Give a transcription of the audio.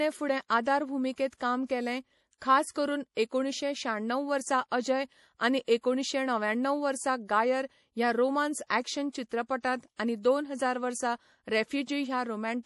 फुडें आदार भुमिकेंत काम केलें, खास करून एकुणशे शाण्णव वर्सा अजय आनी एकुणशे णव्याण्णव वर्सा गायर ह्या रोमान्स ऍक्शन चित्रपटांत आनी दोन हजार वर्सा रेफ्युजी ह्या रोमँटीक